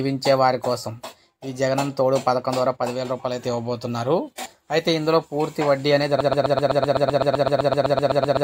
జీవించే వారి కోసం ఈ జగనన్న తోడు పథకం ద్వారా పదివేల రూపాయలు అయితే ఇవ్వబోతున్నారు అయితే ఇందులో పూర్తి వడ్డీ అనేది